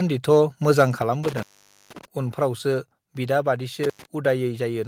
मोजां खालामबोदों उनफ्रावसो बिदा बादिसो उदायै जायो